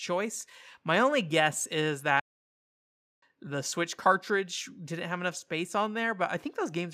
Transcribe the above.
choice. My only guess is that the Switch cartridge didn't have enough space on there, but I think those games